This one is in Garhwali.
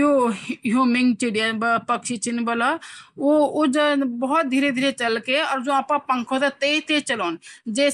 बनान क पैन और बर्तन के कई प्रकार होदन जन :कढ़ाई – गहरे और चौड़े बर्तन होंदु,